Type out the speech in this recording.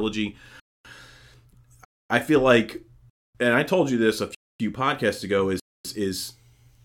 trilogy. I feel like, and I told you this a few podcasts ago, is is